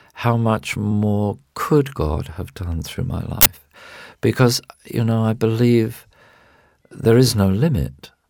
how much more could God have done through my life? Because, you know, I believe there is no limit